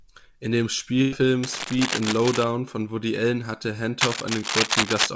In dem Spielfilm "Sweet and Lowdown" von Woody Allen hatte Hentoff einen kurzen